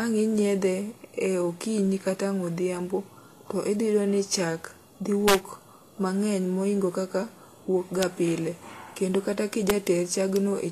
ang' inyiedhe e okinyi kata e odhiambo, to idhi iyudo ni chak dhi wuok mang'eny moingo kaka wuok ga pile. Kendo kata kija ter chag no e